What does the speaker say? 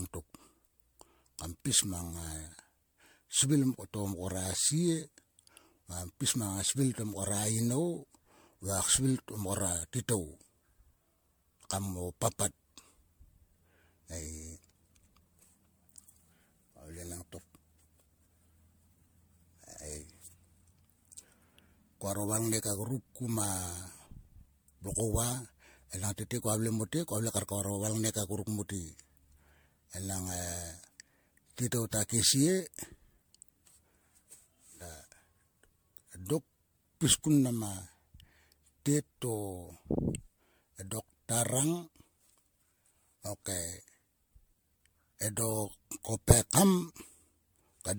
tok. Kam pis mang a svil to mkor a sie kam pis mang svil to mkor a inou va a svil to mkor a titou. Kam o papat ei ta vle enang tok. Ei koaro valngnek akuruk kuma plokouva. Enang tete koa vle mote koa vle kar koaro valngnek akuruk mote. Enang e titou ta kesie eda. Dok kpis kun ma tet to. edo ktarang. okei. edo kopekam. Okei